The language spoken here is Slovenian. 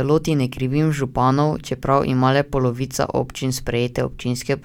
celoti ne krivim županov, čeprav ima le polovica občin sprejete občinske